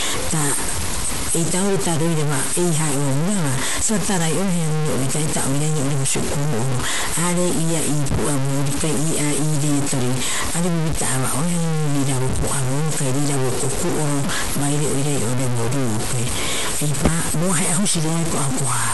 ta eutauroo ta roiraba ei hae'oo hurabaa sa tarai'oroe haia roo'ore oitaa'ita oiraire oo'ore bo sukuu'oro. Aarei ii'aa ii pu'abuurii kai ii'aa ii reetori aripupita aba'oehara oo'ore riira bo pu'abuu'oro kai riira bo koku'oro baire oirai oo'ore bo ruupe. Eipaa, bo ahea husiro hioko'i a hoko-